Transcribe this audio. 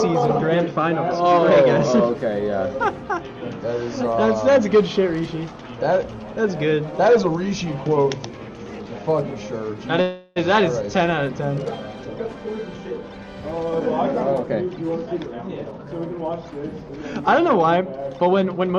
is in grand finals. Oh, oh okay, yeah. that is, uh, that's that's good shit, Rishi. That that's good. That is a Rishi quote. Fucking sure. Jesus that is that is ten out of ten. Uh, okay so we can watch this. I don't know why, but when, when